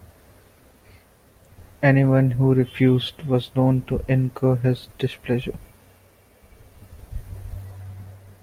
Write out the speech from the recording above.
Anyone who refused was known to "incur his displeasure".